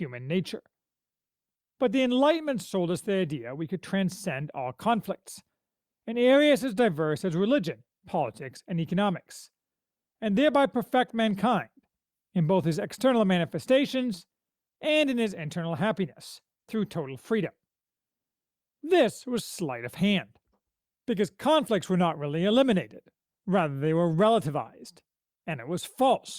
human nature. But the Enlightenment sold us the idea we could transcend all conflicts, in areas as diverse as religion, politics, and economics, and thereby perfect mankind in both his external manifestations and in his internal happiness through total freedom. This was sleight of hand, because conflicts were not really eliminated, Rather, they were relativized, and it was false,